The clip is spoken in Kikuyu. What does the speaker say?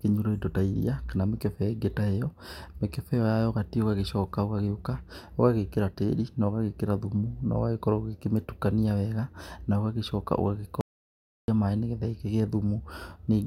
ĩgĩkĩnyuĩrĩtwo ta iria kana mĩkebe ĩngĩ ta ĩyo. Mĩkebe ĩyo ya yogati ũgagĩcoka ũgagĩũka, ũgagĩkĩra tĩri na ũgagĩkĩra thumu, na ũgakorwo ũkĩmĩtukania wega, na ũgagĩcoka ũgagĩkorwo maaĩ nĩ getha ĩkĩgĩe thumu. Ningĩ